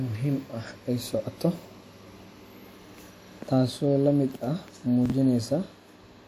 muhiim ah ay socoto, taasoo ah mid lagu muujinayo